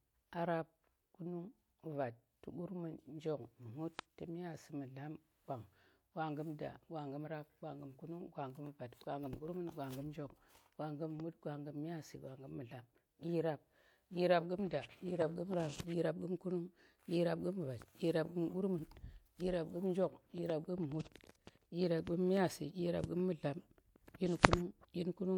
a rap, kunung, vat, kurmun, njong, mut, myaasi, mu̱dlam, gwang, gwanggum da. gwanggum rap, gwanggum kunung, gwaggum vat, gwanggum gurmun, gwanggum njong, gwanggum mut, gwanggum myaasi, gwanggum mu̱dlam, ɗyirap, ɗyirap ɗum da, ɗyirap ku̱m rap, ɗyirap ƙu̱m, kunung, ɗyirap ƙu̱m vat, ɗyirap ƙu̱m krmun, ɗyirap ƙum njong, ɗyirap ɗu̱m mut, ɗyirap ku̱m myaasi, ɗyirap ƙu̱m mu̱dlam, ɗyin kunung, ɗyin kunung